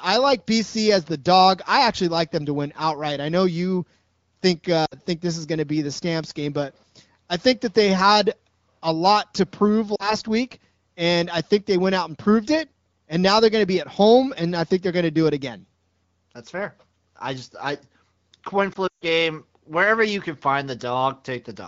I like BC as the dog. I actually like them to win outright. I know you think uh, think this is going to be the Stamps game, but I think that they had a lot to prove last week, and I think they went out and proved it. And now they're going to be at home, and I think they're going to do it again. That's fair. I just I coin flip game wherever you can find the dog, take the